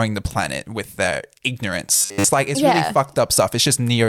the planet with their ignorance. It's like, it's yeah. really fucked up stuff. It's just neo